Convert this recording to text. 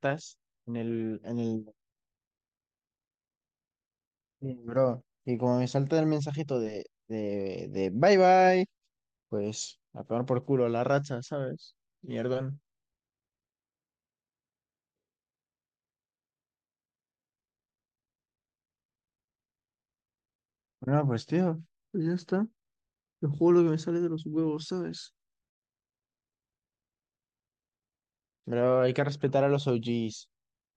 en el... En el... Sí, Bro, y como me salta el mensajito de, de, de bye bye, pues a tomar por culo la racha, ¿sabes? Mierdón. Bueno, pues tío, pues ya está. Yo juego lo que me sale de los huevos, ¿sabes? Pero hay que respetar a los OGs.